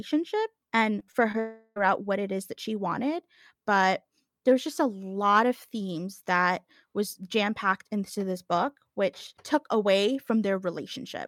relationship and for her out what it is that she wanted, but there's just a lot of themes that was jam packed into this book, which took away from their relationship.